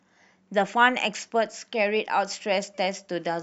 the fund experts carried out stress tests to dozen